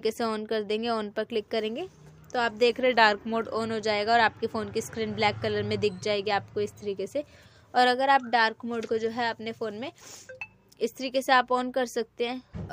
से ऑन कर देंगे ऑन पर क्लिक करेंगे तो आप देख रहे हैं डार्क मोड ऑन हो जाएगा और आपके फ़ोन की स्क्रीन ब्लैक कलर में दिख जाएगी आपको इस तरीके से और अगर आप डार्क मोड को जो है अपने फ़ोन में इस तरीके से आप ऑन कर सकते हैं